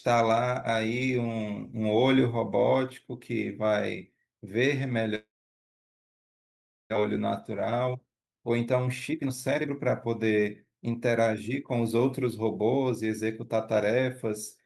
instalar aí um, um olho robótico que vai ver melhor olho natural, ou então um chip no cérebro para poder interagir com os outros robôs e executar tarefas.